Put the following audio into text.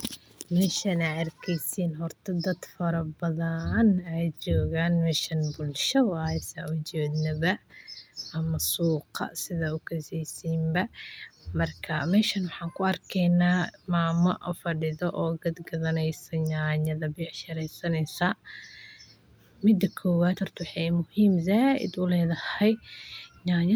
Meshan aad arkeeysid daad fara badan joogan bulsha waye saa ujeednaba ama suqa sida ukaaseysin ba marka meshan waxa kuaarkeyna Mama oo faiiso oo gadgadeyso yanyada becshareyneysa mida kowaada waxey muhim saaid ah uleedahay yanayaadan